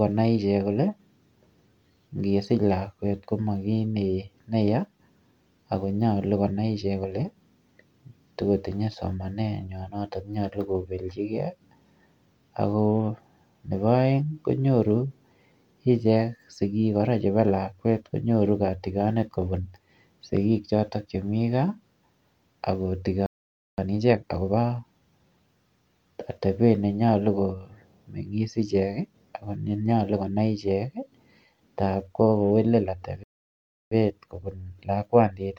konai ichek kole, ngesich lakwet komomi kiy neyaa, akonyolu konai ichek kole tikotinye somanet nywaa notok nyolu kobelchikey, ako nebo aeng konyoru ichek sigik kora chebo lakwet konyoru katigonet kobun sigik chotok chemi gaa, akotigoni icheck akobo atebet nenyolu ko nyikis ichek, anan ne nyolu konai ichek. Ngapkowelel atebet kobun lakwandit